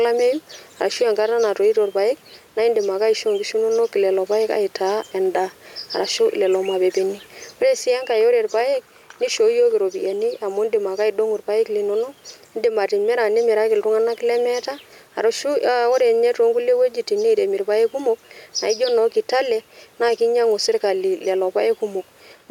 olameyu ashu enkata natoito irpaek naa indim ake aishoo inkishu inonok lelo paek aitaa endaa arashu lelo mapepeni. Ore si enkae , ore irpaek nishoo yiok iropiyiani amu indim ake aidongo irpaek linonok , indim atimira , nindim nimiraki iltunganak lemeeta arashu ore ninye toonkulie wuejitin niremi irpaek kumok naijo noo kitale naa kinyiangu sirkali lelo paek kumok .